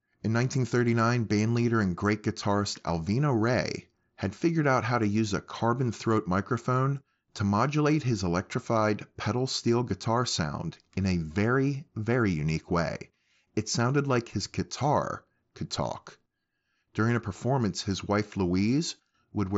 In 1939, bandleader and great guitarist Alvino Rey had figured out how to use a carbon throat microphone to modulate his electrified pedal steel guitar sound in a very, very unique way. It sounded like his guitar could talk. During a performance, his wife Louise would